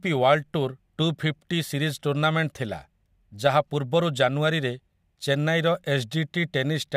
world tour 250 series tournament ଥିଲା, ଯାହା ପୂର୍ବରୁ ଜାନୁଆରୀରେ ଚେନ୍ନାଇର ଏସ୍‌ଡିଟି ଟେନିସ୍